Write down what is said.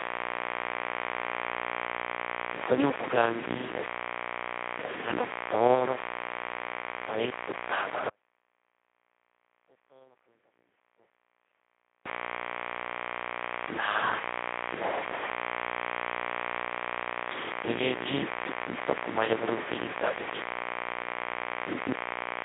nikwo nyoowe nkugambiire, ndi mwana mutooro, owaitu kabarole. na- no'buuro. Ebyo ebintu tinsobora kumara ebiiru biibiri ntabirireho.